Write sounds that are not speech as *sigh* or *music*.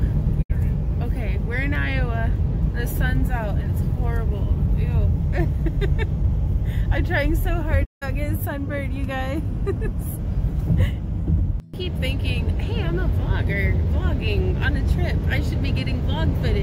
We are in. Okay, we're in Iowa. The sun's out and it's horrible. Ew. *laughs* I'm trying so hard not get sunburned, you guys. *laughs* keep thinking, hey, I'm a vlogger, vlogging on a trip. I should be getting vlog footage.